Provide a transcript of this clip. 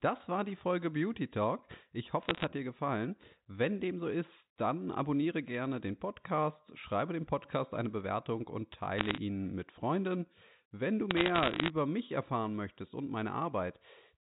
Das war die Folge Beauty Talk. Ich hoffe, es hat dir gefallen. Wenn dem so ist, dann abonniere gerne den Podcast, schreibe dem Podcast eine Bewertung und teile ihn mit Freunden. Wenn du mehr über mich erfahren möchtest und meine Arbeit,